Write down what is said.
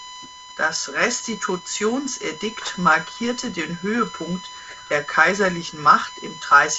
Das Restitutionsedikt markierte den Höhepunkt der kaiserlichen Macht im